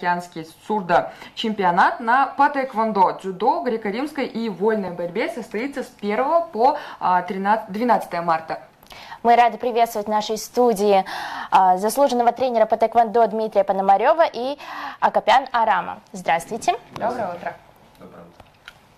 сурдо-чемпионат на патэквондо, дзюдо, греко-римской и вольной борьбе состоится с 1 по 13, а, 12 марта мы рады приветствовать в нашей студии а, заслуженного тренера по тэквондо Дмитрия Пономарева и Акопян Арама. Здравствуйте. Доброе утро.